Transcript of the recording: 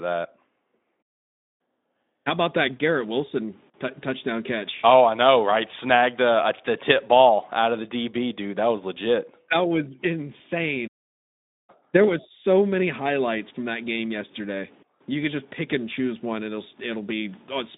that. How about that Garrett Wilson t- touchdown catch? Oh, I know, right? Snagged a, a, uh, the tip ball out of the DB, dude. That was legit. That was insane. There was so many highlights from that game yesterday. You could just pick and choose one, and it'll it'll be on